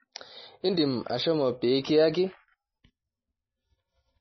Indim ashomo pee kiyaki?